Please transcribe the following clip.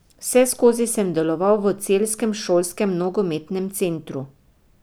Vseskozi sem deloval v celjskem šolskem nogometnem centru.